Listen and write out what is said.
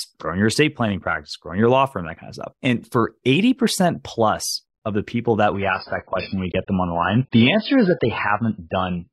growing your estate planning practice, growing your law firm, that kind of stuff. And for 80% plus of the people that we ask that question, we get them on the line, the answer is that they haven't done